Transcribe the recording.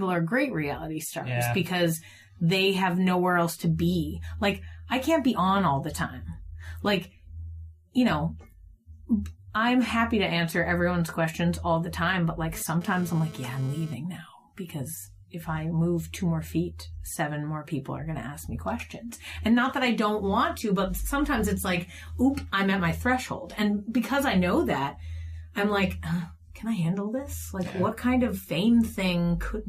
are great reality stars yeah. because they have nowhere else to be. Like, I can't be on all the time. Like, you know, I'm happy to answer everyone's questions all the time, but like sometimes I'm like, yeah, I'm leaving now because if I move two more feet, seven more people are going to ask me questions. And not that I don't want to, but sometimes it's like, oop, I'm at my threshold. And because I know that, I'm like, can I handle this? Like, yeah. what kind of fame thing could,